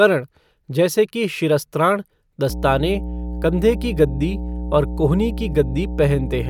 उपकरण, जैसे कि शिरस्त्राण, दस्ताने, कंधे की गद्दी और कोहनी की गद्दी पहनते